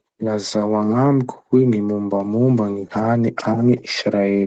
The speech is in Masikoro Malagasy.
Lazao agnamiko hoe gny mombamomba gny hany agny Israely?